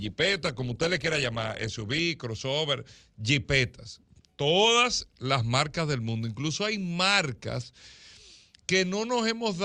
Jipeta, como usted le quiera llamar, SUV, crossover, jipetas. Todas las marcas del mundo, incluso hay marcas que no nos hemos